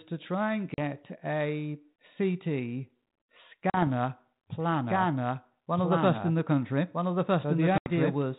to try and get a CT scanner planner, one of the first in the country. So the idea was